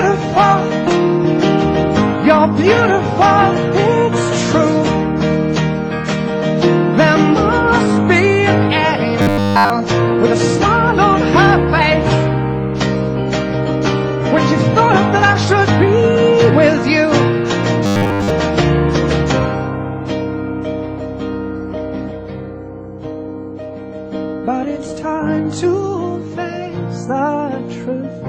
beautiful. You're beautiful. It's true. There must be an angel with a smile on her face. When she thought of that I should be with you. But it's time to face the truth.